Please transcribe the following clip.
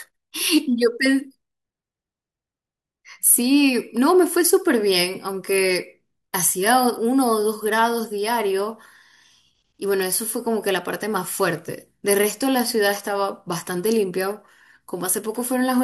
Yo pensé, sí, no, me fue súper bien, aunque hacía uno o dos grados diario y bueno, eso fue como que la parte más fuerte. De resto, la ciudad estaba bastante limpia. Como hace poco fueron las